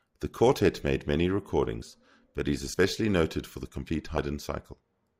The Quartet made many recordings, but is especially noted for the complete Haydn cycle.